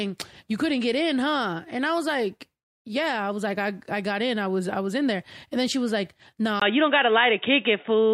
you couldn't get in, huh? And I was like, yeah, I was like, I, I got in. I was I was in there. And then she was like, nah, you don't gotta lie to kick it, fool.